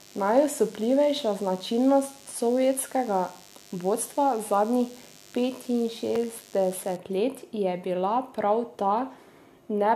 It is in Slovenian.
Najosupljivejša značilnost sovjetskega vodstva zadnjih petinšestdeset let je bila prav ta